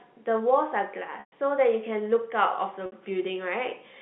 the walls are glass so that you can look out of the building right